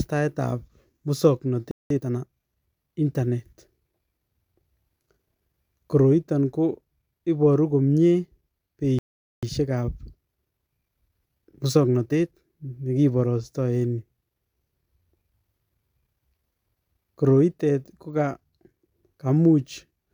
kabarastaetab usobnatet, anan internet. Koroiton ko iboru komye beishekab usobnatet ne kiborostoi en yu. Koroitet, ko kaimuch